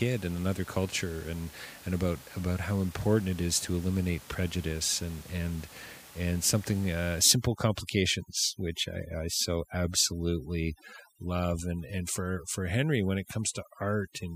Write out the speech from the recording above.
kid in another culture and and about about how important it is to eliminate prejudice and and and something uh, simple complications, which I, I, so absolutely love. And and for, for Henry, when it comes to art and,